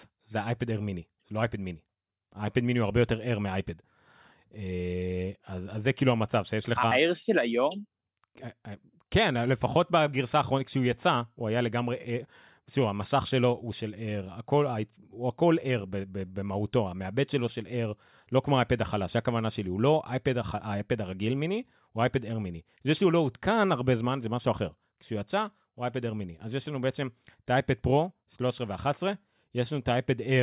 זה האייפד אייר מיני. לא אייפד מיני. אייפד מיני הוא הרבה יותר ער מאייפד. אה, אז, אז זה כאילו המצב שיש לך... הער של היום? אה, אה, כן, לפחות בגרסה האחרונה כשהוא יצא, הוא היה לגמרי... בסדר, המסך שלו הוא של ער, הכל, הוא הכל ער במהותו, המעבד שלו של ער, לא כמו האייפד החלש, הכוונה שלי, הוא לא האייפד, הח... האייפד הרגיל מיני, הוא האייפד ער מיני. זה שהוא לא עודכן הרבה זמן זה משהו אחר, כשהוא יצא הוא אייפד ער מיני. אז יש לנו בעצם את האייפד פרו 13 ו-11, יש לנו את האייפד ער